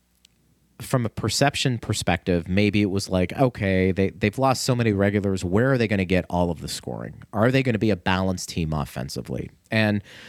from a perception perspective, maybe it was like, okay, they, they've lost so many regulars. Where are they going to get all of the scoring? Are they going to be a balanced team offensively? And